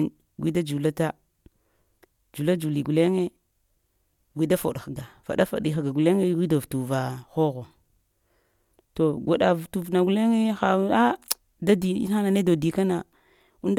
gui da dzulata, dzula-dzuli guleye gui da foɗ həga, faɗab-faɗi həga guleŋe gui dof tə uva hogho, to gwaɗa vətur na guleye ha ah dadi inahama ne dodi kəna? Unda